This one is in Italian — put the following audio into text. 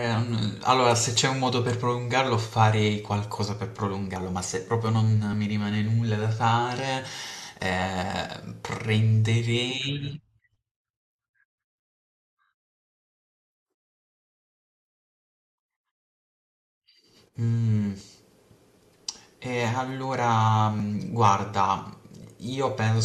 allora, se c'è un modo per prolungarlo, farei qualcosa per prolungarlo, ma se proprio non mi rimane nulla da fare, eh, prenderei... Mm. E allora, mm, guarda, io penso